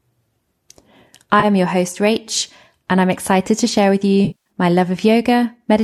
I am your host, Rach, and I'm excited to share with you my love of yoga,